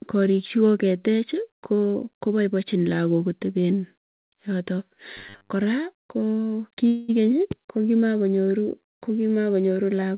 korik chokoketechi, koo kopaipaichi lagook kotepen yato kora koo, kikeny kokii makonyoru, kokimakonyoru lagook